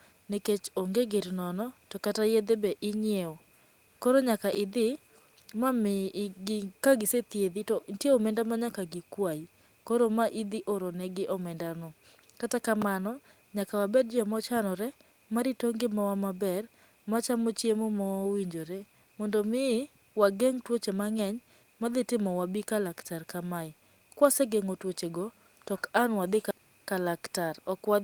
nononikech onge gir nono to kata yedhe be inyiewo koro nyaka idhi kagise thuedhi to nitie omenda manyaka gikwayi. Koro idhi oro negi omendano. Kata kamanao nyaka wabed joma ochanore marito ngimawa maber, machamo chiemo mowinjore mondo mi wageng' tuoche mang'eny madhi timo wabi ka laktar kamae. Kawase geng'o tuochego to ang' ok wadhi kalaktar. Ok wadhi